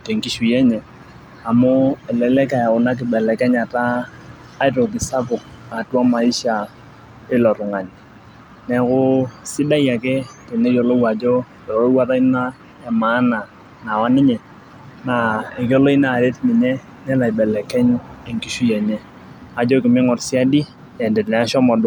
tenkishui enye na ninye nayau enkibelekenyata atua maisha ilo tungani neaku sidai ake eneyiolou ajo eroruata ina emaana nayawa ninye na kelo ina aret ninye nelo aibelekeny maisha enye, kajokimapedukuya